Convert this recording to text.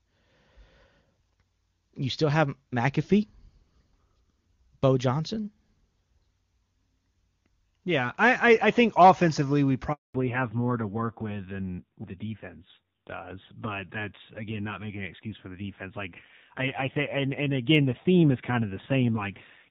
You still have McAfee, Bo Johnson. Yeah, I, I, I, think offensively we probably have more to work with than the defense does, but that's again not making an excuse for the defense. Like I, I think and, and again the theme is kind of the same. Like